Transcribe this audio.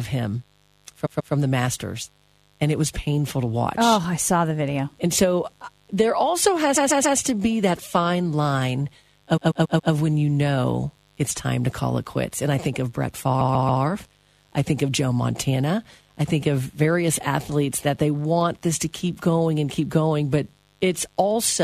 him from the Masters, and it was painful to watch. Oh, I saw the video. And so uh, there also has to be that fine line of when you know it's time to call it quits. And I think of Brett Favre, I think of Joe Montana, I think of various athletes that they want this to keep going and keep going, but it's also